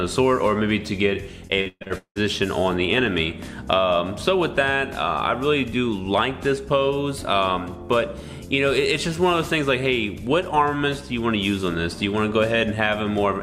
the sort or maybe to get a better position on the enemy. Um, so with that, uh, I really do like this pose, um, but you know, it, it's just one of those things like, hey, what armaments do you want to use on this? Do you want to go ahead and have him more